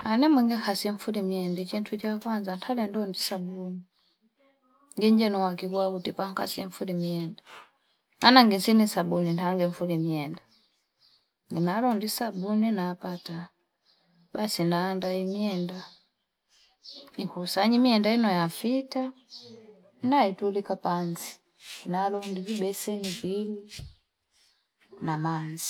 Anemwenge hansefule mende shentu cha kwanza talendondi sabuni ngenyeno wakingauti panga si mfuli miende anangesini sabuni ndangefuli miende ninaloli sabuni napata basi naanda imyenda nikusanyi miendeno na fita naitulika panzi nalondi ibeseni pili na manzi,